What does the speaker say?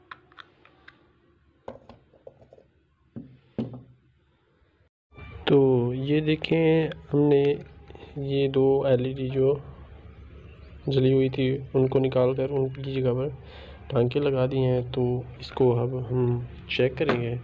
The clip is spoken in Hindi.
तो ये देखें हमने ये दो एलईडी e जो जली हुई थी उनको निकाल कर उनकी जगह पर टांके लगा दिए हैं तो इसको अब हम चेक करेंगे